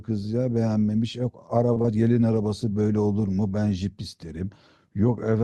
kız ya beğenmemiş. Yok araba gelin arabası böyle olur mu? Ben jip isterim. Yok